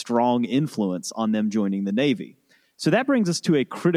strong influence on them joining the Navy. So that brings us to a critical